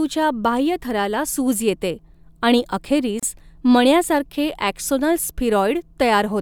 बाह्य थराला सूज येते आणि अखेरीस मण्यासारखे ॲक्सोनल स्फिरॉइड तयार